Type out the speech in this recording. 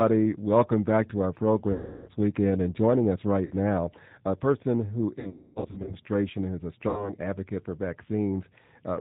welcome back to our program this weekend. And joining us right now, a person who in the Walz administration is a strong advocate for vaccines, uh,